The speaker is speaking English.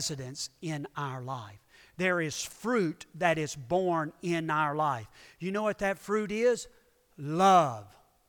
residence in our life there is fruit that is born in our life. You know what that fruit is? Love,